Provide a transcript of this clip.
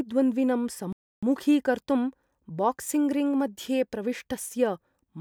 प्रतिद्वन्द्विनं सम्मुखीकर्तुं boxing ring मध्ये प्रविष्टस्य